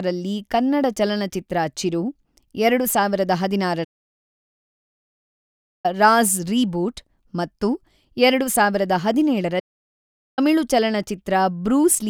ಕನ್ನಡ ಚಲನಚಿತ್ರ ಚಿರು, ೨೦೧೬ರಲ್ಲಿ ರಾಜ಼್: ರೀಬೂಟ್ ಮತ್ತು ೨೦೧೭ರಲ್ಲಿ ತಮಿಳು ಚಲನಚಿತ್ರ ಬ್ರೂಸ್